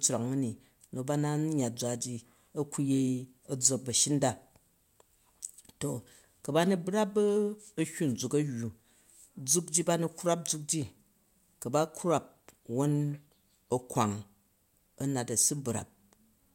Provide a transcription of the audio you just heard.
atsuntswrang uni mu ba na nyya ʒura ji, aku yei, aʒʒop ashinda. To ku ba nu brap ahywu nʒuk ayya zuk ji ba nu krwap ʒuk ji ku ba krwap ʒuwon a kreng, a nat a u brap,